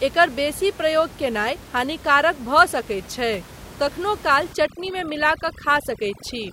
एकर बेसी प्रयोग कयनाय हानिकारक भऽ सकैत छै, कखनो काल चटनीमे मिला कऽ खा सकैत छी।